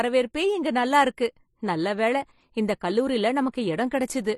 வரவேற்பே இங்க நல்லா இருக்கு. நல்ல வேள இந்த கல்லூரில நமக்கு இடம் கிடைச்சுது.